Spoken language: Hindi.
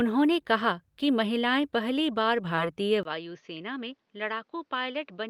उन्होंने कहा कि महिलाएं पहली बार भारतीय वायु सेना में लड़ाकू पायलट बनी हैं।